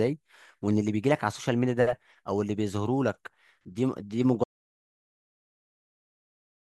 ازاي وان اللي بيجي لك على السوشيال ميديا ده او اللي بيظهروا لك دي دي مجرد